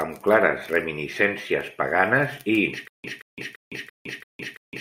amb clares reminiscències paganes i inscrita